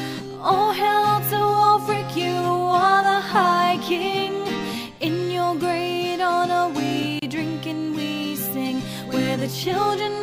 Oh, hell to Ulfric, you are the High King, in your great honor we the children